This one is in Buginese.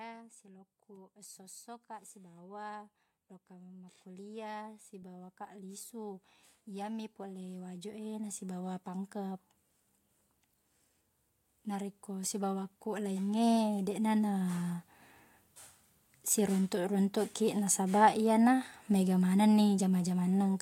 siloqkuq esso-essoka sibawa loka makkulia sibawaka lisu iyami pole Wajo e nasibawa Pangkep. Narekko sibawaqkuq laing e, deqna na siruntuq-runtuqkiq nasabaq iyena maega manengni jama-jamanna, engka